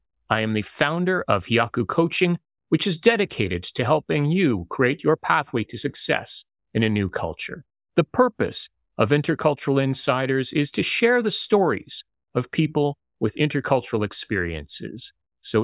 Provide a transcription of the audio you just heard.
I am the founder of Hiyaku Coaching, which is dedicated to helping you create your pathway to success in a new culture. The purpose of Intercultural Insiders is to share the stories of people with intercultural experiences. So